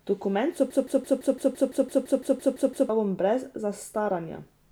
Dokument so naslovom Brez zastaranja.